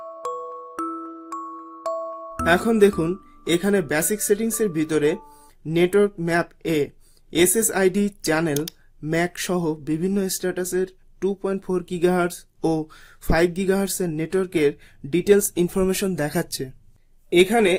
এখন দেখুন এখানে বেসিক সেটিংসের ভিতরে নেটওয়ার্ক ম্যাপ এ এসএসআইডি চ্যানেল ম্যাক সহ বিভিন্ন স্ট্যাটাসের টু পয়েন্ট ফোর গিগাহার্স ও ফাইভ গিগাহার্সের নেটওয়ার্কের ডিটেলস ইনফরমেশন দেখাচ্ছে এখানে